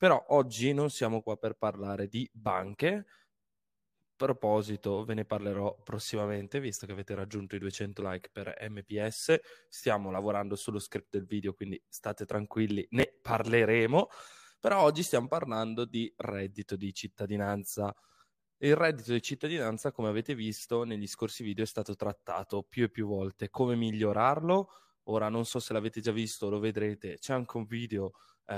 Però oggi non siamo qua per parlare di banche, A proposito ve ne parlerò prossimamente, visto che avete raggiunto i 200 like per MPS. Stiamo lavorando sullo script del video, quindi state tranquilli, ne parleremo. Però oggi stiamo parlando di reddito di cittadinanza. Il reddito di cittadinanza, come avete visto negli scorsi video, è stato trattato più e più volte. Come migliorarlo? Ora non so se l'avete già visto, lo vedrete. C'è anche un video